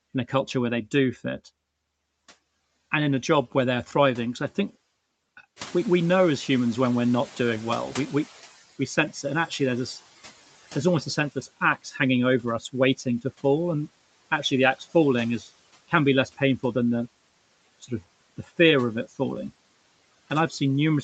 in a culture where they do fit, and in a job where they're thriving. Because I think we, we know as humans when we're not doing well, we, we, we sense it. And actually, there's this, there's almost a sense this axe hanging over us, waiting to fall. And actually, the axe falling is can be less painful than the sort of the fear of it falling. And I've seen numerous